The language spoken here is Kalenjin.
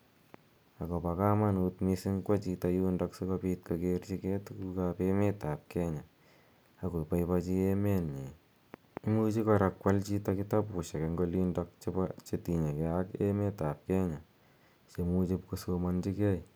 ako pa kamanut missing' kowa chito yundok asikokerchigei tuguk ap emet ap Kenya ak kopaipachi emet nyi. Imuchi kora koal chito kitapushek eng' yundak che pa tuguk che tinye gei ak emet ap Kenya che imuchi ipkosomanchigei